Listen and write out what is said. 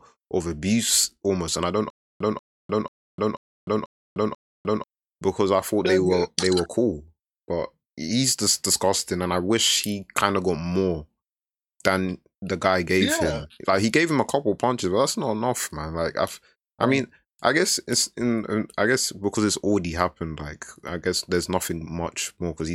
of abuse almost, and I don't mm-hmm. because I thought they were they were cool, but he's just disgusting, and I wish he kind of got more than the guy gave yeah. him. Like he gave him a couple punches, but that's not enough, man. Like I, I mm. mean, I guess it's in. I guess because it's already happened. Like I guess there's nothing much more because he